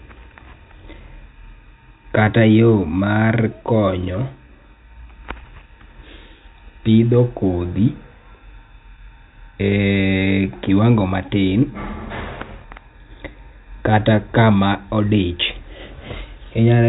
kata yo mar konyo pidho kodhi e kiwango kata kama odich. Inyalo